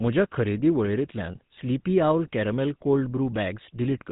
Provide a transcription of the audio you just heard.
म्हज्या खरेदी वळेरेंतल्यान Sleepy Owl caramel cold brew bags, delete कर.